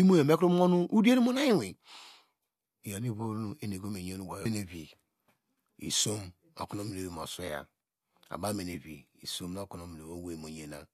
imoyo mekro mon oder mona iuwin iyo inum nu ivor nu isom okonu owei mu sweyi abamene vi isom nu okonu ominowei moyena